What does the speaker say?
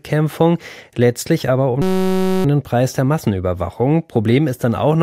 letztlich aber um den Preis der Massenüberwachung. Problem ist dann auch